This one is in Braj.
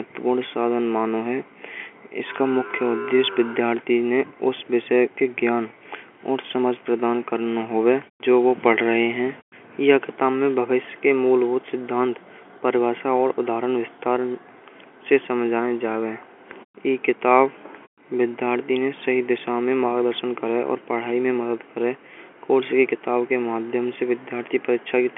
महत्वपूर्ण साधन मानव है। इसका मुख्य उद्देश्य विद्यार्थी ने उसे विषय के ज्ञान और समस्त प्रदान करना है। हुवे जो वह पढ़ सिद्धांत परिभाषा और उदाहरण विस्तार समझाए जा रहे हैं। किताब में तर दिए हैं सही दिशा में मार्गदर्शन करें और पढ़ाई में मदद करें। कोर्स की किताब के माध्यम से विद्याथी परीक्षा की